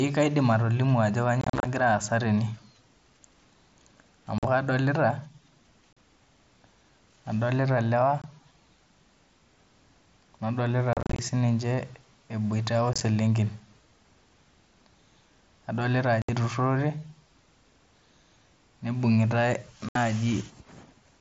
Eekaidim atilimu ajo kanyioo nagira aasa tene amu kadolita ilewa nadolita eiboita oselenken adolita ajo eitururote neibung'i ta